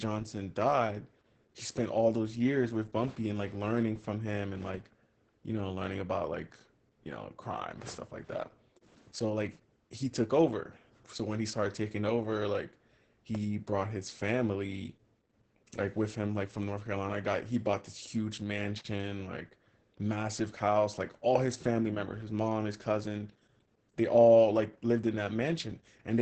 Johnson died, he spent all those years with Bumpy and like learning from him and like you know learning about like you know crime and stuff like that. So like he took over. So when he started taking over, like he brought his family like with him like from North Carolina. Got he bought this huge mansion like massive house like all his family members his mom his cousin they all like lived in that mansion and